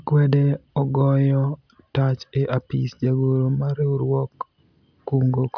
akwede ogoyo tach e apis jagoro mar riwruog kungo